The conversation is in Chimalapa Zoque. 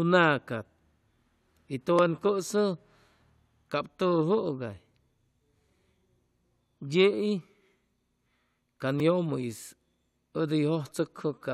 sunaca y tʉwan cʉsʉ cap tʉjʉga yei caŋ yʉmʉ'is ʉ di jʉjchʉcʉ ca